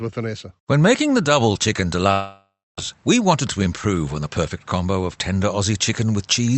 with Vanessa. When making the double chicken deluxe Macca's, we wanted to improve on the perfect combo of tender Aussie chicken with cheese,